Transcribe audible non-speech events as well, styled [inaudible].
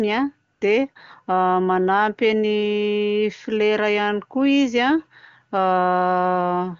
a dia: a [hesitation] manampy an'ny [hesitation] flera ihany koa izy a a